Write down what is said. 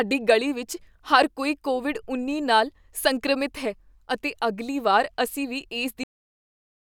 ਗਲੀ ਵਿੱਚ ਹਰ ਕੋਈ ਕੋਵਿਡ ਉੱਨੀ ਨਾਲ ਸੰਕਰਮਿਤ ਹੈ ਅਤੇ ਅਗਲੀ ਵਾਰ ਅਸੀਂ ਵੀ ਇਸ ਦੀ